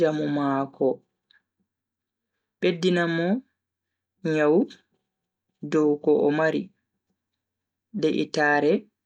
njamu mako beddinan mo nyawu dow ko o mari. de'itaare